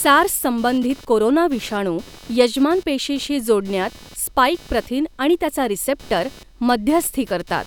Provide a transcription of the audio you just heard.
SARS संबंधित कोरोनाविषाणू यजमान पेशीशी जोडण्यात स्पाइक प्रथिन आणि त्याचा रिसेप्टर मध्यस्थी करतात.